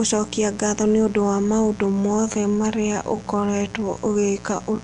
gũcokia ngatho nĩ ũndũ wa maũndũ mothe marĩa ũkoretwo ũgĩka